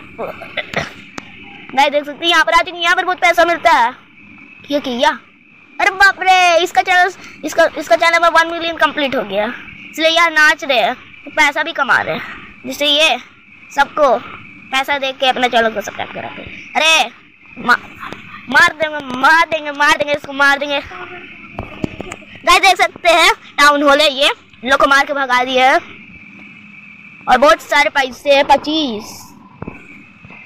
नहीं देख सकते यहाँ पर आ चुकी यहाँ पर बहुत पैसा मिलता है ये किया अरे बाप रे इसका चैनल इसका इसका चैनल पर वन मिलियन कम्प्लीट हो गया इसलिए यहाँ नाच रहे हैं तो पैसा भी कमा रहे हैं जिससे ये सबको पैसा देख के अपना चैनल को सब्सक्राइब करा कराते अरे मा, मार देंगे मार देंगे मार देंगे इसको मार देंगे गाइस देख सकते हैं टाउन हॉल है ये लोग को मार के भगा दिए है और बहुत सारे पैसे हैं पच्चीस